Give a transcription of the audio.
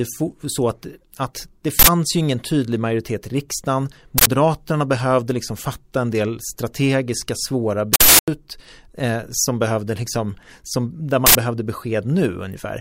ju så att, att det fanns ju ingen tydlig majoritet i riksdagen. Moderaterna behövde liksom fatta en del strategiska svåra beslut eh, som behövde liksom, som, där man behövde besked nu ungefär.